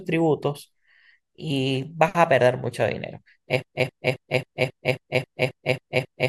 tributos y vas a perder mucho dinero. Es